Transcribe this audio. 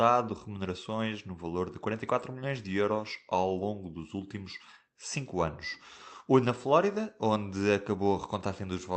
remunerações no valor de 44 milhões de euros ao longo dos últimos cinco anos. Ou na Flórida, onde acabou a recontagem dos